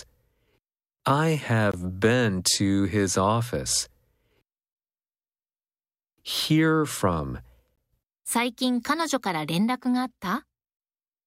I have been to his office. Hear from 最近彼女から連絡があった